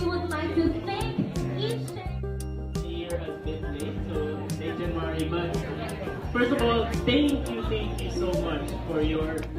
we would like to thank first of all, thank you, thank you so much for your